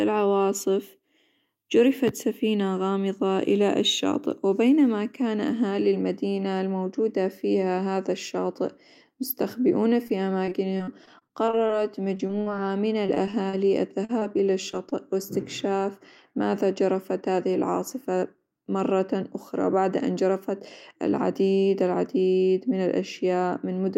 العواصف جرفت سفينة غامظة إلى الشاطئ، وبينما كان أهالي المدينة الموجودة فيها هذا الشاطئ مستخبئون في أماكنهم، قررت مجموعة من الأهالي الذهاب إلى الشاطئ، واستكشاف ماذا جرفت هذه العاصفة مرة أخرى بعد أن جرفت العديد العديد من الأشياء من مدن